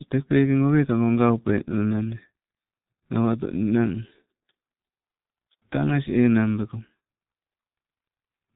te pekango wekango gaupenna nanne, awato nninang tang asing enangbeko,